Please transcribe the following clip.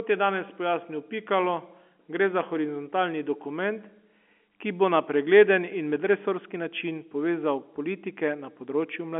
je danes pojasnil Pikalo, gre za horizontalni dokument, ki bo na pregleden in medresorski način povezal politike na področju